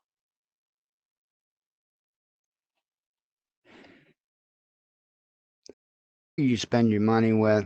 you spend your money with.